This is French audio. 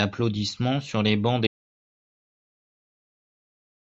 applaudissements sur les bancs des